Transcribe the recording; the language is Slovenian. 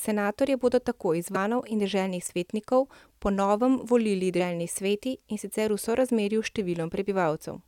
Senatorje bodo tako iz županov in deželnih svetnikov po novem volili deželni sveti, in sicer v sorazmerju s številom prebivalcev.